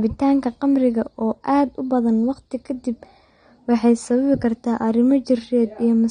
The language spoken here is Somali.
Cabitaanka khamriga oo aad u badan waqti ka dib waxay sababi kartaa arrimo jireed iyo